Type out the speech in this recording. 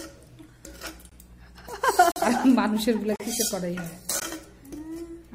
মানুষের গুলা কিসের কড়াই হয়